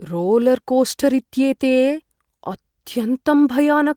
roller coaster इत्येते अत्यन्तं भयानकाः